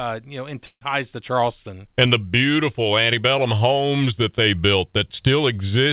Uh, you know, in ties to Charleston and the beautiful antebellum homes that they built that still exist